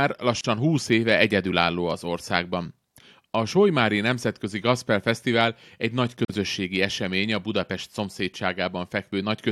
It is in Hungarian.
lassan 20 éve egyedülálló az országban. A Solymári Nemzetközi Gaspel Fesztivál egy nagy közösségi esemény a Budapest szomszédságában fekvő